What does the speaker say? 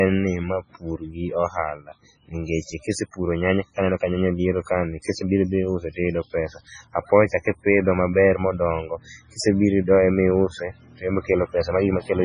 en ni ma pur gi ohala. Nengeche kisepuro nyanya kaka aneno ka nyanya biro ka ni, kisebiro idhi iuse tiyudo pesa. Apoyo cha kipidho maber modongo, kisebiri doye miuse to embe okelo pesa, magi e gik makelo